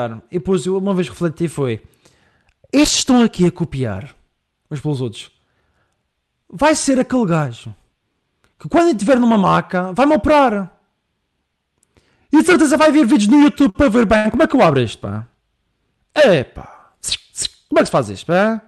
E depois eu uma vez refleti foi, estes estão aqui a copiar uns pelos outros. Vai ser aquele gajo que quando estiver numa maca vai-me operar. E de certeza vai ver vídeos no YouTube para ver bem como é que eu abro isto, pá. Epá. Como é que se faz isto, pá?